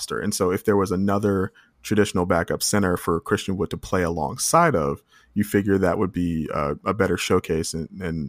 and so if there was another traditional backup center for Christian Wood to play alongside of, you figure that would be uh, a better showcase and, and